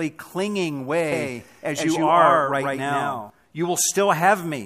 clinging way as you are right now. You will still have me,